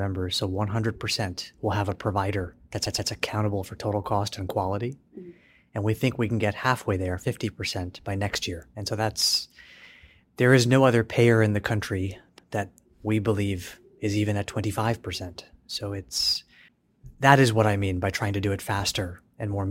members, so 100%, will have a provider that's accountable for total cost and quality. Mm-hmm and we think we can get halfway there, 50% by next year. And so that's there is no other payer in the country that we believe is even at 25%. So it's that is what I mean by trying to do it faster and more